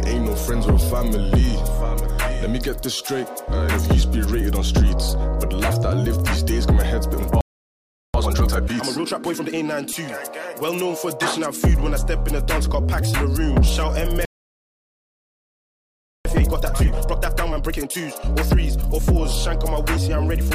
ain't no friends, or a family. Let me get this straight. I used to be rated on streets, but the life that I live these days got my head spitting bars on drill type beats. I'm a real trap boy from the A92. Well known for dishing out food when I step in the dance, got packs in the room. Shout MF, yeah, you got that too. Brock that down, man, break it in twos or threes or fours. Shank on my waist, yeah, I'm ready for